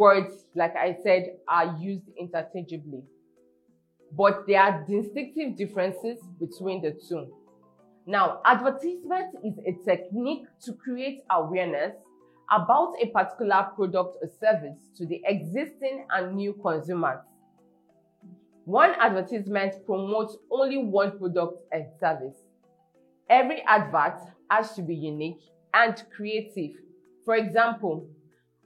words, like I said, are used interchangeably but there are distinctive differences between the two. Now, advertisement is a technique to create awareness about a particular product or service to the existing and new consumers. One advertisement promotes only one product and service. Every advert has to be unique and creative. For example,